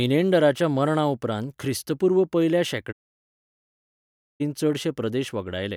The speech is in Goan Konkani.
मिनेंडराच्या मरणा उपरांत ख्रिस्तपूर्व पयल्या शेंकड्यांत चडशे प्रदेश वगडायले.